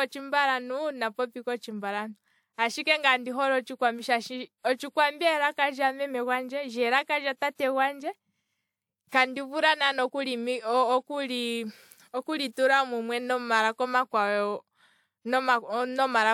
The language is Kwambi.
otshimbalantu na popye ike otshimbalantu, ashike ngaye ondi hole otshikwambi, otshikwambi elaka lya meme gwandje lyo elaka lyatate gwandje, kandi vula naana okuli mi okuli okuli tula mumwe no malaka omakwawo, noma